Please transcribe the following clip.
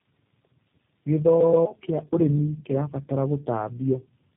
Gĩthomo kĩa ũrĩmi kĩrabatara gũtambio.